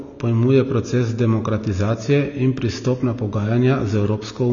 pojmuje proces demokratizacije in pristopna pogajanja z Evropsko